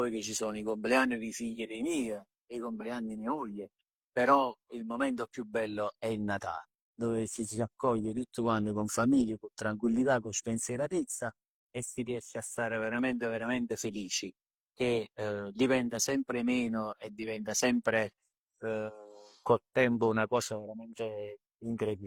poi che ci sono i compleanni dè figl dei meje, di mia moglie, però il momento più bello è il Natale, dove ci si raccoglie tutt quant in famiglia cu tranquillità, cu spensieratezza e si riesce a stare veramente veramente felici. Che diventa sempre meno e diventa sempre con il tempo una cosa veramente incredibile,